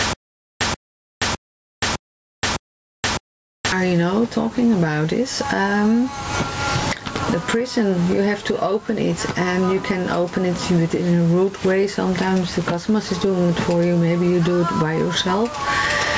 are you know talking about this. um, the prison you have to open it and you can open it in a rude way sometimes the cosmos is doing it for you maybe you do it by yourself